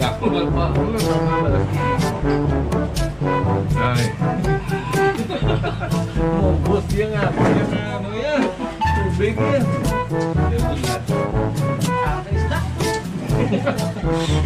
Yan nga, yan nga, ano yan? Tubig yan. Yan ang lahat. Kakaisla. Hindi pa